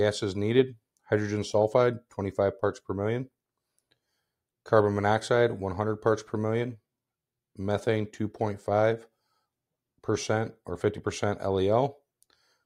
Gases needed, hydrogen sulfide 25 parts per million, carbon monoxide 100 parts per million, methane 2.5% or 50% LEL,